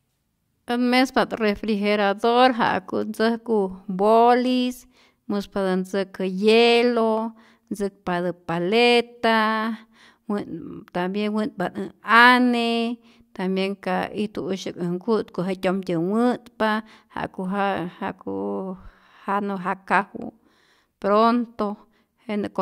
Ät mespa't refrigerador ja'ku ntzäjku bolis, muspatä ntzäkä hielo, ntzäkpatä paleta, wä' tambien wä'npa't ä ane, tambien ka ijtu usya'k äj nku'tku jetyojtyä wä'tpa, ja'ku jää ja'ku jana jakaju pronto, jenä